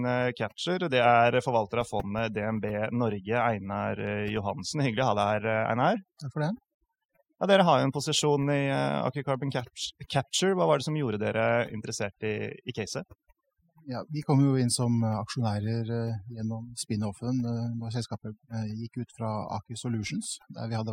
Capture. Det er forvalter av fondet DNB Norge, Einar Johansen. Hyggelig å ha deg her, Einar. Takk for det. Ja, dere har jo en posisjon i Aker Carbon Capture. Hva var det som gjorde dere interessert i, i caset? Ja, vi kom jo inn som aksjonærer gjennom spin-offen når selskapet gikk ut fra Aker Solutions, der vi hadde